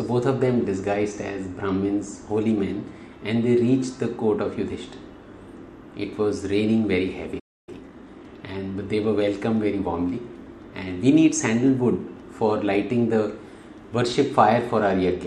both of them disguised as Brahmins, holy men, and they reached the court of Yudhishthir. It was raining very heavily and they were welcomed very warmly and we need sandalwood for lighting the worship fire for our yajna